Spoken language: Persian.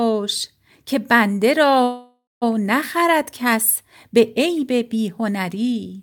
که بنده را نخرد کس به عیب بیهنری